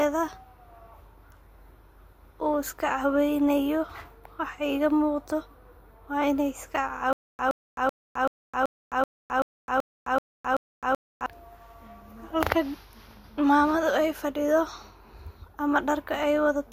uu iska caweynayo waxa iga muqdo waa iney iska halka mamada ay fadidho ama dharka ay wadato